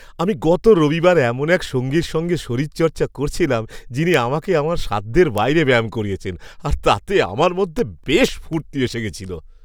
আমি গত রবিবার এমন এক সঙ্গীর সঙ্গে শরীরচর্চা করছিলাম যিনি আমাকে আমার সাধ্যের বাইরে ব্যায়াম করিয়েছেন আর তাতে আমার মধ্যে বেশ ফুর্তি এসে গেছিল।